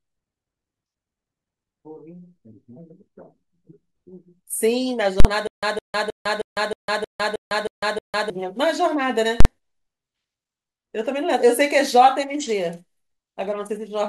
Sim, na Jornada da Juventude. Não, é jornada, né? Eu também não lembro. Eu sei que é JMG. Agora não sei se é